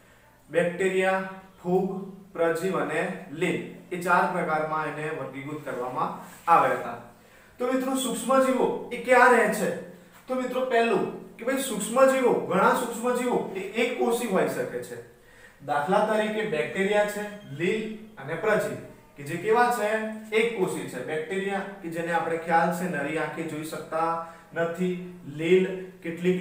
bacteria ફૂગ પ્રજીવ અને લીન એ ચાર પ્રકારમાં એને વર્ગીકૃત કરવામાં આવ્યા હતા તો મિત્રો સૂક્ષ્મજીવો એ ક્યાં રહે છે તો મિત્રો પહેલું કે ભાઈ સૂક્ષ્મજીવો ઘણા સૂક્ષ્મજીવો એ એક કોષી હોઈ શકે છે દાખલા તરીકે બેક્ટેરિયા છે લીલ અને પ્રજીવ કે જે કેવા છે એકકોષી છે બેક્ટેરિયા કે જેને આપણે ખ્યાલ છે નરી આંખે જોઈ શકતા નથી લીલ કેટલીક